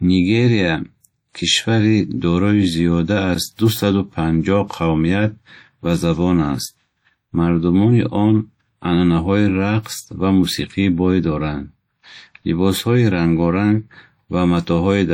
Нигерия кишвари дорои зиёда аз дусаду панҷоҳ қавмият ва забон аст. Мардумони он анъанаҳои рақс ва мусиқии бой доранд. Либосҳои рангоранг ва матоъҳои